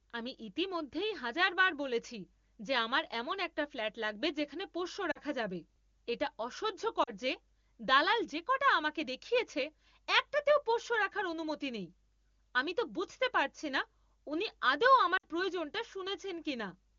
আমি ইতিমধ্যেই হাজারবার বলেছি যে আমার এমন একটা ফ্ল্যাট লাগবে যেখানে পোষ্য রাখা যাবে। এটা অসহ্যকর যে দালাল যে কটা আমাকে দেখিয়েছে একটাতেও পোষ্য রাখার অনুমতি নেই। আমি তো বুঝতে পারছি না উনি আদৌ আমার প্রয়োজনটা শুনেছেন কিনা!